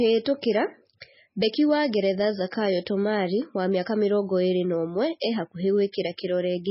(Kũhetũkĩra) Mbeki wa Ngeretha Zakayo Tomari wa mĩaka mĩrongo ĩrĩ na ũmwe, e-hakuhĩ gũĩkĩra kĩrore